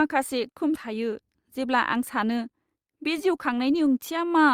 माखासे खोमसि थायो जेब्ला आं सानो बे जिउ खांनायनि ओंथिया मा?